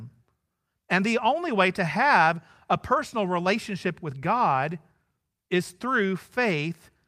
And the only way to have a personal relationship with God is through faith